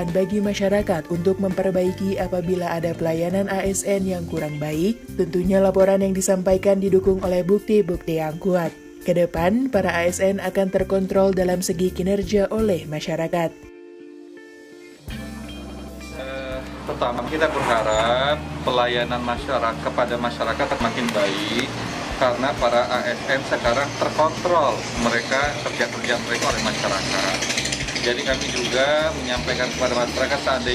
bagi masyarakat untuk memperbaiki apabila ada pelayanan ASN yang kurang baik. Tentunya laporan yang disampaikan didukung oleh bukti-bukti yang kuat. Kedepan, para ASN akan terkontrol dalam segi kinerja oleh masyarakat. Eh, pertama kita berharap pelayanan masyarakat kepada masyarakat semakin baik karena para ASN sekarang terkontrol mereka kerja-kerja mereka oleh masyarakat. Jadi kami juga menyampaikan kepada masyarakat seandainya